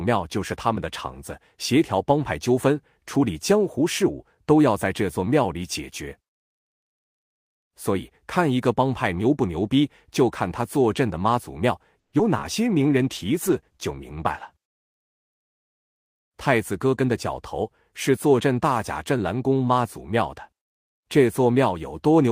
庙就是他们的场子，协调帮派纠纷、处理江湖事务，都要在这座庙里解决。所以，看一个帮派牛不牛逼，就看他坐镇的妈祖庙有哪些名人题字，就明白了。太子哥跟的脚头是坐镇大甲镇澜宫妈祖庙的，这座庙有多牛